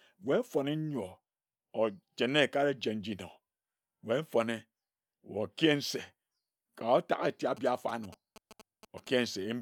wae mfone nyor ojene ekad ejen njinor wae mfone wae okiyin se ka otake eti abi afarno okiyin se